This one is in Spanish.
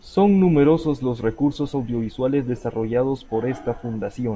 Son numerosos los recursos audiovisuales desarrollados por esta fundación.